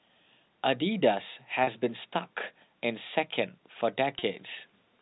Adidas has been stuck in second for decades